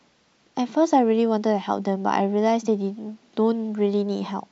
at first I really wanted to help them but I realised that they don't really need help